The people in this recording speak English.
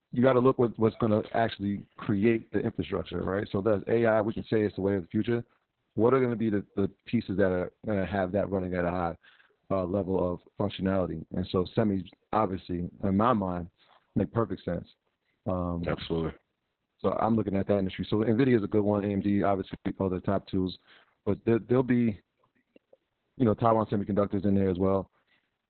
you got to look what, what's going to actually create the infrastructure, right? So that's AI. We can say it's the way of the future. What are going to be the, the pieces that are going to have that running at a high uh, level of functionality? And so semis, obviously, in my mind, make perfect sense. Um, Absolutely. So I'm looking at that industry. So Nvidia is a good one. AMD, obviously, are the top tools but there, will be, you know, Taiwan Semiconductors in there as well.